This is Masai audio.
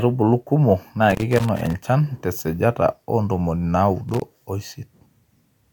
inkaitubulu kumok naa kikenu enchan te sajata oo ntomoni naudo oisiet